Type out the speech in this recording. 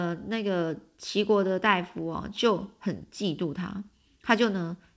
那个齐国的大夫啊，就很嫉妒他，他就呢